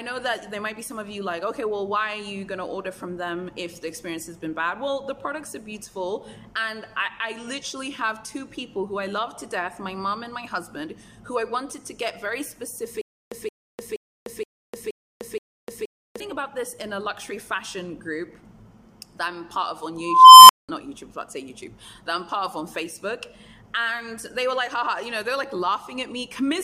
know that there might be some of you like, okay, well, why are you going to order from them if the experience has been bad? Well, the products are beautiful. And I, I literally have two people who I love to death my mom and my husband who I wanted to get very specific about this in a luxury fashion group that I'm part of on not YouTube, I'd say YouTube, that I'm part of on Facebook and they were like, haha, you know, they're like laughing at me,